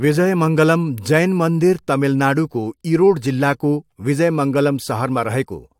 विजयमङ्गलम् जैन मन्दिर तमिलनाडूको इरोड जिल्लाको विजयमङ्गलम् सहरमा रहेको